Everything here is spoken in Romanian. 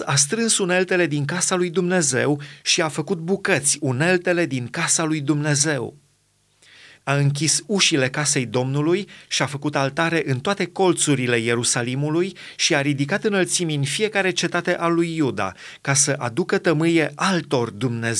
a strâns uneltele din casa lui Dumnezeu și a făcut bucăți uneltele din casa lui Dumnezeu. A închis ușile casei Domnului și a făcut altare în toate colțurile Ierusalimului și a ridicat înălțimi în fiecare cetate a lui Iuda, ca să aducă tămâie altor Dumnezei.